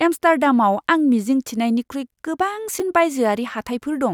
एम्स्टार्डामाव आं मिजिं थिनायनिख्रुइ गोबांसिन बायजोआरि हाथायफोर दं!